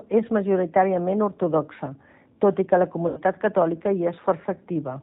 és majoritàriament ortodoxa, tot i que la comunitat catòlica hi és força activa.